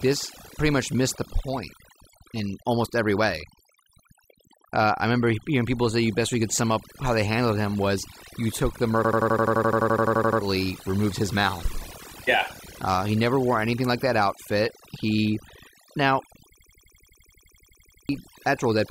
this pretty much missed the point in almost every way. Uh, I remember hearing people say you best we could sum up how they handled him was you took the Merc ultimately removed his mouth. Yeah. Uh, he never wore anything like that outfit. He now the actual Deadpool